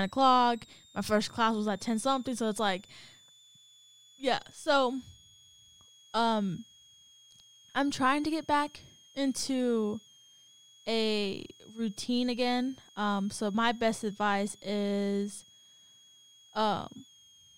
o'clock my first class was at 10 something so it's like yeah so um I'm trying to get back into a routine again. Um, so my best advice is, um,